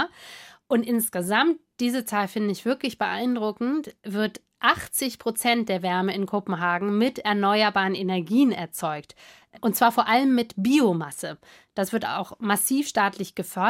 Und insgesamt, diese Zahl finde ich wirklich beeindruckend, wird 80 Prozent der Wärme in Kopenhagen mit erneuerbaren Energien erzeugt. Und zwar vor allem mit Biomasse. Das wird auch massiv staatlich gefördert.